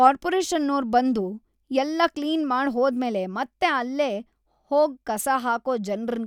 ಕಾರ್ಪೊರೇಷನ್ನೋರ್‌ ಬಂದು ಎಲ್ಲ ಕ್ಲೀನ್‌ ಮಾಡ್‌ ಹೋದ್ಮೇಲೆ ಮತ್ತೆ ಅಲ್ಲೇ ಹೋಗ್‌ ಕಸ ಹಾಕೋ ಜನ್ರನ್‌